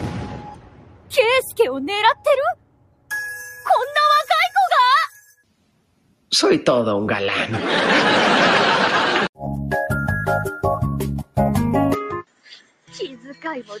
ケイスケを狙ってるこんな若 Soy todo un galán. De